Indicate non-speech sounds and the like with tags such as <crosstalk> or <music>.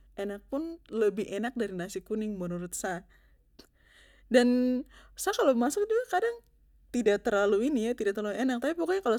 enakpun lebih enak dari nasi kuning menurut sa dan sa kalo memasak tuh kadang tidak ini <hesitation> tidak terlalu enak tapi pokoknya kalo